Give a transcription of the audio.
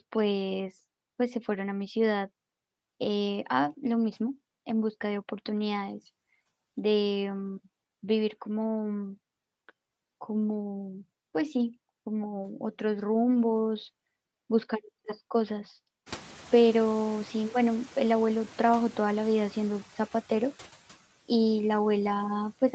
después pues se fueron a mi ciudad eh, a lo mismo, en busca de oportunidades, de mm, vivir como, como, pues sí, como otros rumbos, buscar otras cosas. Pero sí, bueno, el abuelo trabajó toda la vida siendo zapatero y la abuela, pues